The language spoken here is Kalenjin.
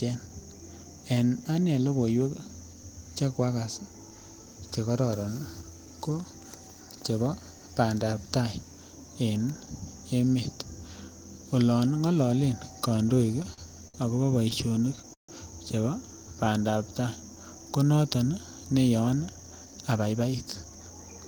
en ane en logoiwek Che koagas Che kororon ko chebo bandap tai en emet olon ngololen kandoik agobo boisionik chebo bandap tai ko noton ne Yoon abaibait